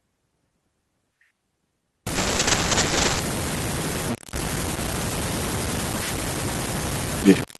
Bir